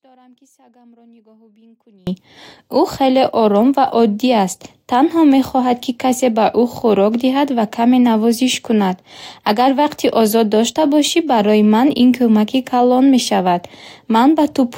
Ӯ хеле ором ва оддӣ аст, танҳо мехоҳад, ки касе ба ӯ хӯрок диҳад ва каме навозиш кунад. Агар вақти озод дошта бошӣ, барои ман ин кӯмаки калон мешавад. Ман ба ту